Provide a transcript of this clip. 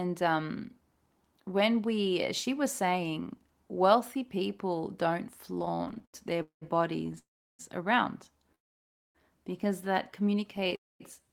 And um, when we, she was saying, wealthy people don't flaunt their bodies around because that communicates